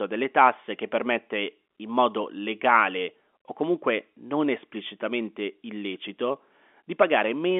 delle tasse che permette in modo legale o comunque non esplicitamente illecito di pagare